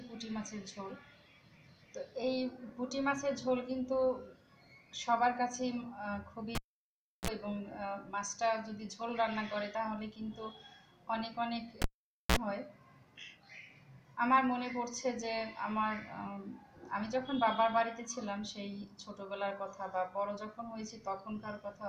পুঁটি মাছের ঝোল তো এই পুঁটি মাছের ঝোল কিন্তু সবার কাছেই খুবই এবং মাছটা যদি ঝোল রান্না করে তাহলে কিন্তু অনেক অনেক হয় আমার মনে পড়ছে যে আমার আমি যখন বাবার বাড়িতে ছিলাম সেই ছোটবেলার কথা বা বড় যখন হয়েছি তখনকার কথাও